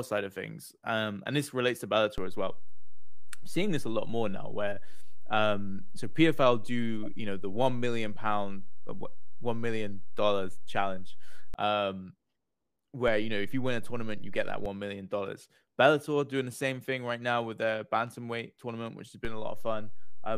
side of things, um, and this relates to Bellator as well. I'm seeing this a lot more now, where um, so PFL do you know the one million pound, uh, one million dollars challenge, um, where you know if you win a tournament, you get that one million dollars. Bellator doing the same thing right now with their bantamweight tournament, which has been a lot of fun. Um,